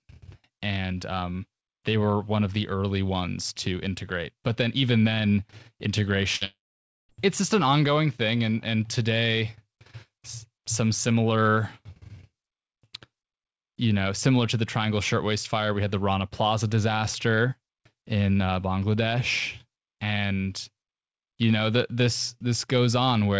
And um, they were one of the early ones to integrate. But then, even then, integration, it's just an ongoing thing. And, and today, some similar you know, similar to the Triangle Shirtwaist Fire, we had the Rana Plaza disaster in uh, Bangladesh, and you know that this this goes on